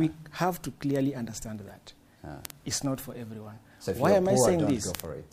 We have to clearly understand that. Uh It's not for everyone. So Why am poor, I saying this?